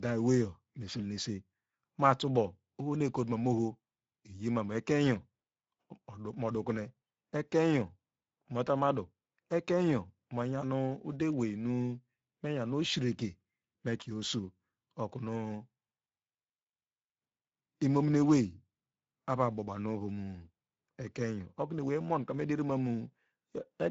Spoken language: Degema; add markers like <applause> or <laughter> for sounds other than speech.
eweyo me selenese matubo ohono kotum man oho iyi mam ekanyo <unintelligible> modi ikune ekeinyo motamadu ekeinyo mongom udemenu monyan osireke mekie oso okun imoninewey eva bo bonu ivom ekeinyo okunu evey emon ka me deri monu